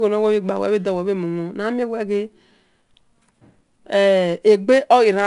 ebe owe bhe gba uwe bhedo muwon name we ghe egbe ogi nan